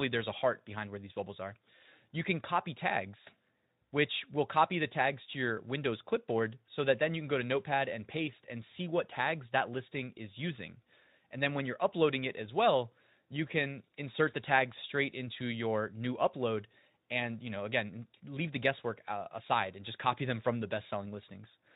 there's a heart behind where these bubbles are. You can copy tags, which will copy the tags to your Windows clipboard so that then you can go to Notepad and paste and see what tags that listing is using. And then when you're uploading it as well, you can insert the tag straight into your new upload and, you know, again, leave the guesswork uh, aside and just copy them from the best selling listings.